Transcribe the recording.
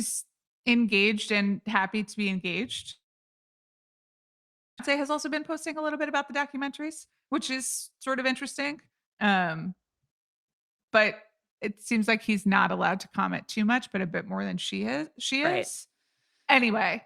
she's engaged and happy to be engaged, fiance has also been posting a little bit about the documentaries, which is sort of interesting. Um, but it seems like he's not allowed to comment too much, but a bit more than she is. She is. Right. Anyway,